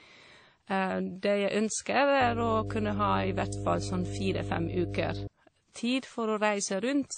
Det jeg ønsker er å kunne ha i hvert fall sånn fire fem uker tid for å reise rundt.